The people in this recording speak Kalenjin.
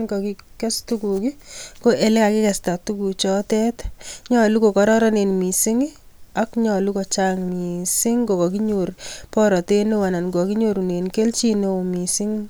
kakiges tuguk, ko ele kagigesta tuguk chotet. Nyolu ko koraranen mising, ak nyolu kochang mising ko kaginyor boratet neo anan ko kaginyorune kelchin neo mising